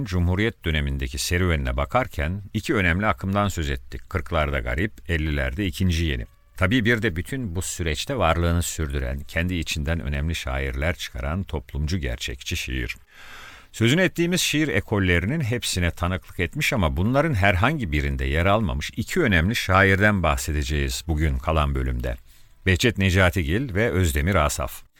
Cumhuriyet dönemindeki serüvenine bakarken iki önemli akımdan söz ettik. 40'larda garip, 50'lerde ikinci yeni. Tabii bir de bütün bu süreçte varlığını sürdüren, kendi içinden önemli şairler çıkaran toplumcu gerçekçi şiir. Sözün ettiğimiz şiir ekollerinin hepsine tanıklık etmiş ama bunların herhangi birinde yer almamış iki önemli şairden bahsedeceğiz bugün kalan bölümde. Behçet Necatigil ve Özdemir Asaf.